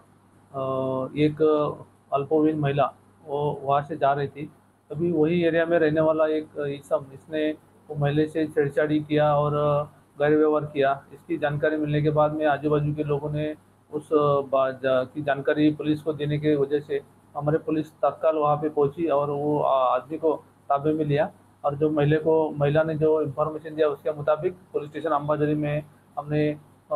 एक अल्पवीन महिला वो वहाँ से जा रही थी तभी वही एरिया में रहने वाला एक ईसम इसने वो महिला से छेड़छाड़ी किया और गैर व्यवहार किया इसकी जानकारी मिलने के बाद में आजू बाजू के लोगों ने उस की जानकारी पुलिस को देने के वजह से हमारे पुलिस तत्काल वहाँ पे पहुँची और वो आदमी को ताबे में लिया और जो महिला को महिला ने जो इन्फॉर्मेशन दिया उसके मुताबिक पुलिस स्टेशन अम्बाजरी में हमने